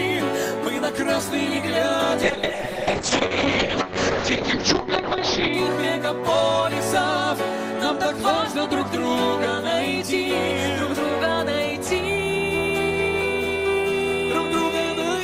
Мы на красный не глядя летим В диких джунглях больших мегаполисов Нам так важно друг друга найти Друг друга найти друг друга